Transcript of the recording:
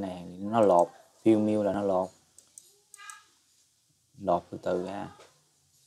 này nó lột phiêu miêu là nó lột lột từ từ ra